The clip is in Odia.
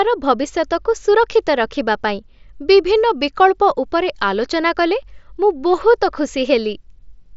ଭବିଷ୍ୟତକୁ ସୁରକ୍ଷିତ ରଖିବା ପାଇଁ ବିଭିନ୍ନ ବିକଳ୍ପ ଉପରେ ଆଲୋଚନା କଲେ, ମୁଁ ବହୁତ ଖୁସି ହେଲି।